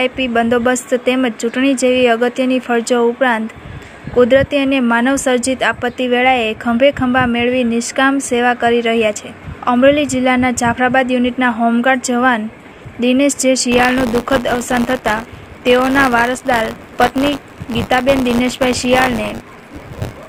બંદોબસ્ત તેમજ ચૂંટણી જેવી અગત્યની ફરજો ઉપરાંત કુદરતી અને માનવસર્જિત આપત્તિ વેળાએ ખંભે ખંભા મેળવી નિષ્કામ સેવા કરી રહ્યા છે અમરેલી જિલ્લાના જાફરાબાદ યુનિટના હોમગાર્ડ જવાન દિનેશ જે શિયાળનું દુઃખદ અવસાન થતાં તેઓના વારસદાર પત્ની ગીતાબેન દિનેશભાઈ શિયાળને